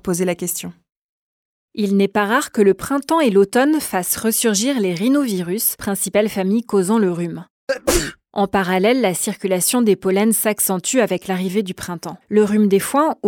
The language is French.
posé la question. Il n'est pas rare que le printemps et l'automne fassent ressurgir les rhinovirus, principale famille causant le rhume. En parallèle, la circulation des pollens s'accentue avec l'arrivée du printemps. Le rhume des foins ou